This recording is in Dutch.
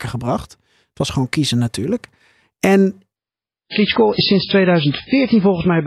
gebracht. Het was gewoon kiezen natuurlijk. En Klitschko is sinds 2014 volgens mij